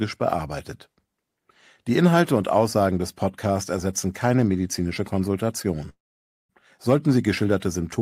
bearbeitet. Die Inhalte und Aussagen des Podcasts ersetzen keine medizinische Konsultation. Sollten Sie geschilderte Symptome